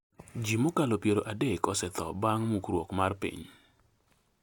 Ji mokalo piero adek osetho bang' mukruok mar piny